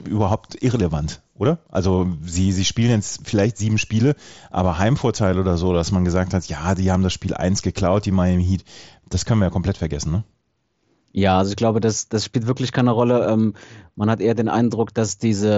überhaupt irrelevant oder? Also sie, sie spielen jetzt vielleicht sieben Spiele, aber Heimvorteil oder so, dass man gesagt hat, ja, die haben das Spiel 1 geklaut, die Miami Heat, das können wir ja komplett vergessen, ne? Ja, also ich glaube, das, das spielt wirklich keine Rolle. Ähm, man hat eher den Eindruck, dass diese